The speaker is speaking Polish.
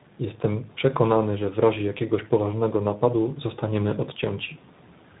"Jestem przekonany, że w razie jakiegoś poważnego napadu, zostaniemy odcięci."